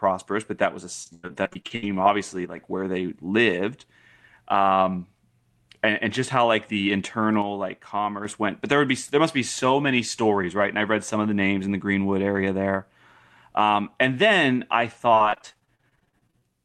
prosperous, but that was a, you know, that became obviously like where they lived. Um, and, and, just how like the internal like commerce went. But there would be there must be so many stories, right? And I read some of the names in the Greenwood area there. Um, and then I thought,